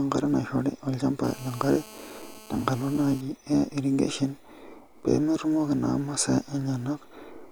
enkata naishori olshamba enkare tenkalo naaji ee irrigation] peetumoki naa masaa enyena